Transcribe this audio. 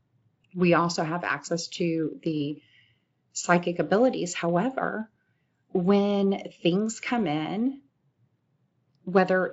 We also have access to the psychic abilities. However, when things come in, whether